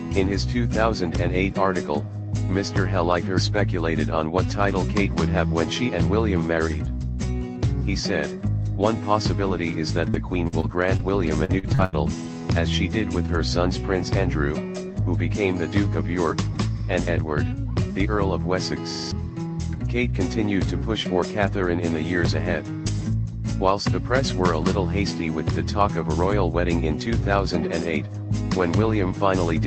In his 2008 article, Mr. Helliker speculated on what title Kate would have when she and William married. He said, one possibility is that the Queen will grant William a new title, as she did with her sons Prince Andrew, who became the Duke of York, and Edward, the Earl of Wessex. Kate continued to push for Catherine in the years ahead. Whilst the press were a little hasty with the talk of a royal wedding in 2008, when William finally